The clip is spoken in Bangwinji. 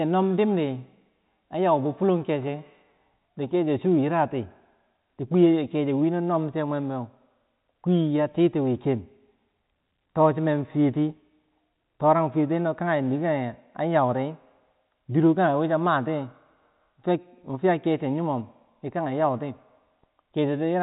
nom dim di an yau bo fulong keche di keche suyirati kwii keche wine nom she mwambo kwi bo titi wiken to chinen fiyeti torang fiyeti no kage yi kage an yau ri dike kage wi sa matiye mware, dir kik fiya keche yimom ki kage yauti keche so yilage